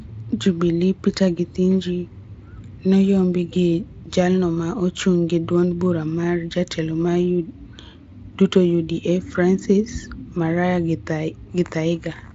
Jubili Peter Thinji noyombi gi jalno ma ochung' gi duond bura mar jotelo duto (UDA) Francis Muraya Githaiga,